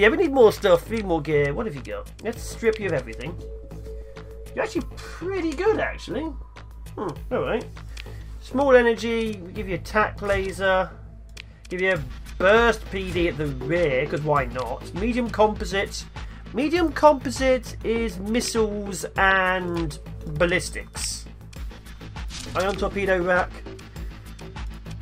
yeah, we need more stuff, we need more gear. What have you got? Let's strip you of everything. You're actually pretty good, actually. Hmm, alright. Small energy, we give you a laser. Give you a burst PD at the rear, because why not? Medium composite. Medium composite is missiles and ballistics. Ion torpedo rack.